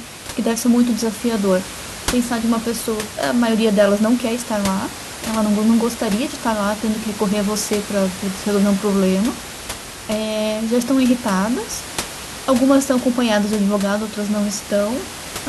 que deve ser muito desafiador. Pensar de uma pessoa, a maioria delas não quer estar lá, ela não, não gostaria de estar lá, tendo que recorrer a você para resolver um problema, é, já estão irritadas. Algumas estão acompanhadas de advogado, outras não estão.